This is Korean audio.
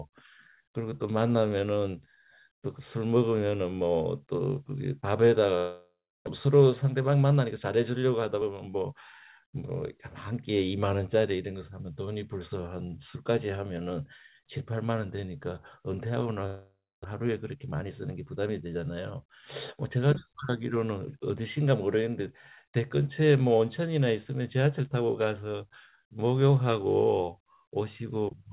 그리고 또 만나면은 또술 먹으면은 뭐 또 그게 밥에다가 서로 상대방 만나니까 잘해주려고 하다 보면 뭐 뭐 한 끼에 2만 원짜리 이런 거 사면 돈이 벌써 한 술까지 하면은 7, 8만 원 되니까 은퇴하고 나서는 하루에 그렇게 많이 쓰는 게 부담이 되잖아요. 뭐 제가 생각하기로는 어디신가 모르겠는데 대 근처에 뭐 온천이나 있으면 지하철 타고 가서 목욕하고 오시고